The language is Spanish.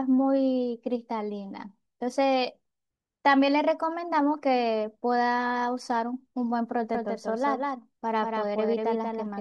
es muy cristalina. Entonces, también le recomendamos que pueda usar un, un buen protector solar para poder evitar las quemaduras